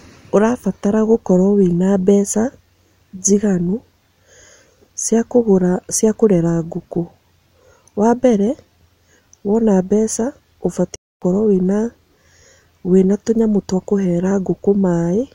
Ũrabatara gũkorwo wĩna mbeca njigani cia kũgũra, cia kũrera ngũkũ, wa mbere woina mbeca ũbatiĩ gũkorwo wĩna tũnyamũ twa kũhera ngũkũ maaĩ.